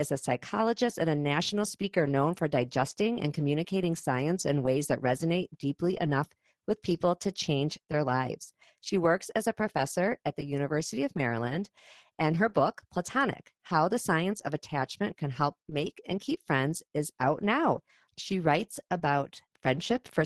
is a psychologist and a national speaker known for digesting and communicating science in ways that resonate deeply enough with people to change their lives. She works as a professor at the University of Maryland, and her book, Platonic How the Science of Attachment Can Help Make and Keep Friends, is out now. She writes about Friendship for